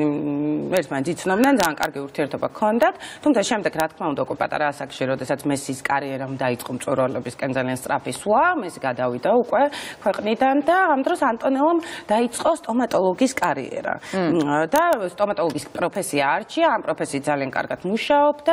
ერთმანეთს იცნობდნენ ძალიან კარგი ურთიერთობა ჰქონდათ თუმცა შემდეგ რა თქმა უნდა უკვე პატარა ასაკში როდესაც მესის კარიერა მ დაიწყო მწვრალობისკენ ძალიან სწრაფი სვლა, ეს გადავიდა უკვე ქვეყნიდან და ამ დროს ანტონელამ დაიწყო სტომატოლოგის კარიერა. და სტომატოლოგის პროფესია არჩია, ამ პროფესიით ძალიან კარგად მუშაობდა